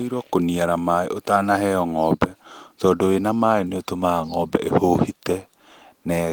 kũniara maĩ ũtanaheo ng'ombe, tondũ wĩ na maaĩ nĩ ũtũmaga ng'ombe ĩhuhite. Na